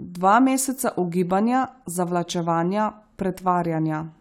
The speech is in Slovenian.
Dva meseca ugibanja, zavlačevanja, pretvarjanja.